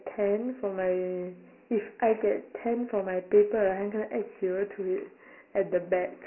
ten for my if I get ten for my paper right I'm gonna add zero to it at the back